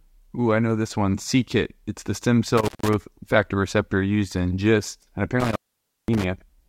Ooh, I know this one, c-kit. It's the stem cell growth factor receptor used in GIST and apparently